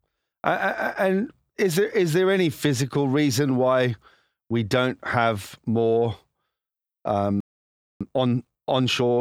I, I, and is there is there any physical reason why we don't have more um, on onshore